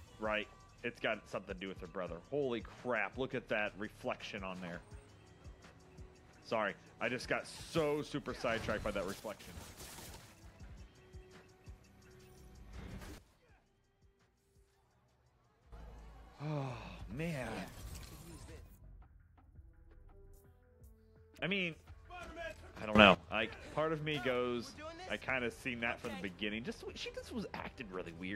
Right? It's got something to do with her brother. Holy crap! Look at that reflection on there. Sorry, I just got so super sidetracked by that reflection. Oh man. I mean, I don't know. Like part of me goes, I kind of seen that from the beginning. Just she just was acting really weird.